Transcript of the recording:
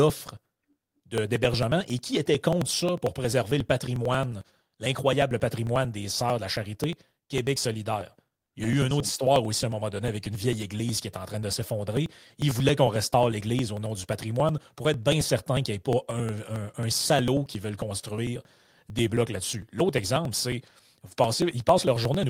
l'offre d'hébergement. Et qui était contre ça pour préserver le patrimoine, l'incroyable patrimoine des sœurs de la charité? Québec solidaire. Il y a eu une autre histoire aussi à un moment donné avec une vieille église qui est en train de s'effondrer. Ils voulaient qu'on restaure l'église au nom du patrimoine pour être bien certain qu'il n'y ait pas un, salaud qui veut construire des blocs là-dessus. L'autre exemple, c'est vous ils passent leur journée à nous